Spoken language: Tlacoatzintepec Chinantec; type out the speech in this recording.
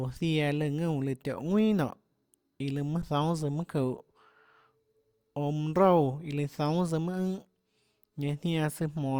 ziaã iã lùã ðúnã tióhå ðuinà nonê iã lùã mønâ zoúnâ tsøã mønâ çuhå oå ønã roúã iã lùã zoúnâ søã mønâ ùnhã ñanã zianã søã jmonå